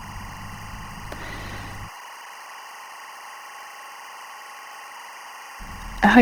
Jeg har